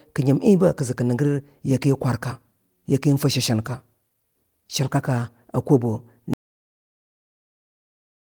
ki nyini en be ki ziki nigir yaki kwarka shilkaka kobo na